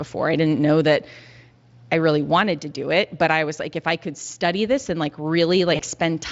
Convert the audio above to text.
before. I didn't know that I really wanted to do it, but I was like, if I could study this and like really like spend